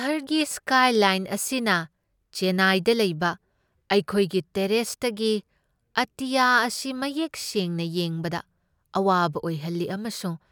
ꯁꯍꯔꯒꯤ ꯁ꯭ꯀꯥꯏꯂꯥꯏꯟ ꯑꯁꯤꯅ ꯆꯦꯟꯅꯥꯏꯗ ꯂꯩꯕ ꯑꯩꯈꯣꯏꯒꯤ ꯇꯦꯔꯦꯁꯇꯒꯤ ꯑꯇꯤꯌꯥ ꯑꯁꯤ ꯃꯌꯦꯛ ꯁꯦꯡꯅ ꯌꯦꯡꯕꯗ ꯑꯋꯥꯕ ꯑꯣꯏꯍꯜꯂꯤ ꯑꯃꯁꯨꯡ